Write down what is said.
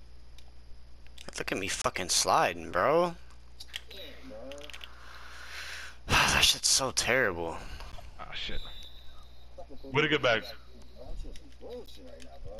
Look at me fucking sliding, bro. Yeah, bro. that shit's so terrible. Ah, shit. Way to get back. I'm